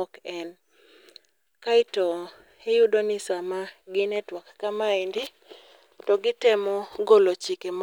en. Kaeto iyudo ni sama gine twak kamaendi to gitemo golo chike